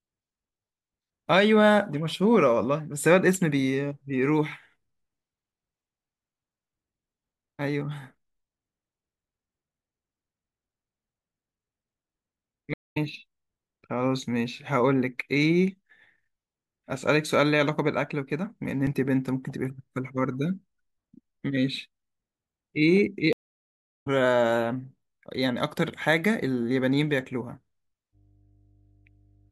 ايوه دي مشهورة والله بس هو الاسم بي... بيروح ايوه ماشي خلاص ماشي هقول لك ايه اسالك سؤال ليه علاقة بالاكل وكده بما ان انت بنت ممكن تبقى في الحوار ده ماشي ايه ايه آه يعني اكتر حاجة اليابانيين بياكلوها